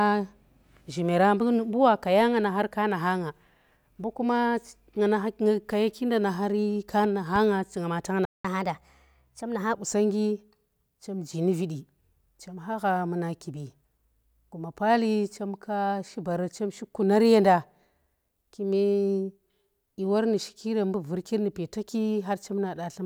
nga naha kayaki nda nahari ka naha nga ma tang naha nda, chem naha qusongnggi chemji nu vidi, chem ha gha muna kibi, guma paali chemka shi barari chem shi kunar ya nda kume, dyiwor nu shoki yerem mbu virkir nu peetaki har chem na datli